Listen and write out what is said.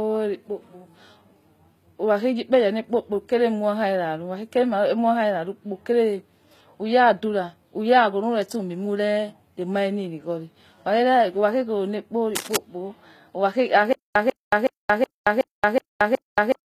li kpo kpo ukere umu khore ra rue ukhare umu era lule ura dura ura khair ya lukere umu kholi li kigwo re, ukha ge ghoro le kpo ukpo akhaghe